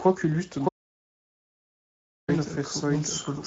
Quoique il eust deux que une seule